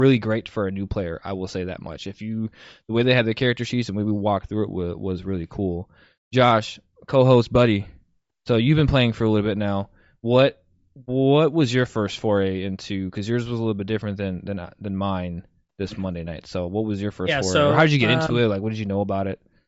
great for a new player. I will say that much. If you the way they had the character sheets and way we walked through it was, was really cool. Josh, co-host buddy. So you've been playing for a little bit now. What what was your first foray into cuz yours was a little bit different than than uh, than mine this Monday night. So what was your first yeah, foray? So, how did you get um, into it? Like what did you know about it?